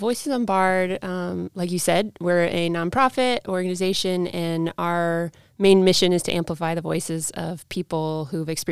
Voices Unbarred, um, like you said, we're a nonprofit organization, and our main mission is to amplify the voices of people who've